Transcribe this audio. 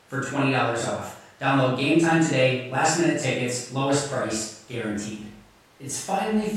for $20 off. Download game time today. Last minute tickets, lowest price guaranteed. It's finally